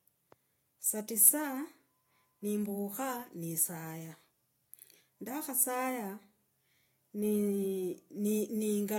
Saa tisa nembukha ni saya. Ndakhasaya nii c ningalukha